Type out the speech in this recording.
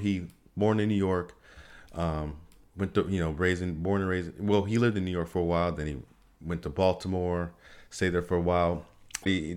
he born in New York, um, went to you know raising born and raised well he lived in new york for a while then he went to baltimore stayed there for a while he, he